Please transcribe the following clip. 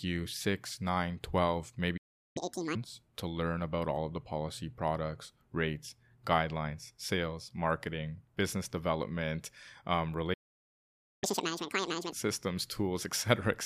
you six, nine, 12, maybe 18 months to learn about all of the policy products, rates, guidelines, sales, marketing, business development, um, relationship management, client management, systems, tools, et cetera, et